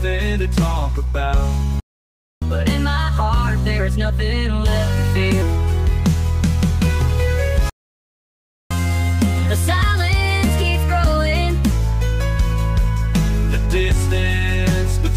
nothing to talk about. But in my heart, there is nothing left to feel.